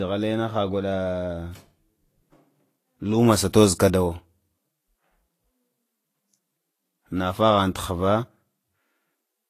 dzihlaina hagwaɗa luma sataz kadawo, natahan slva